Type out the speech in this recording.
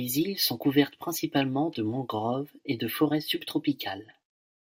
Les îles sont couvertes principalement de mangroves et de forêts subtropicales.